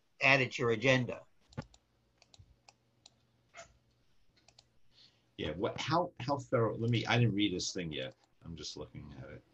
add it to your agenda. Yeah. What? How? How thorough? Let me. I didn't read this thing yet. I'm just looking at it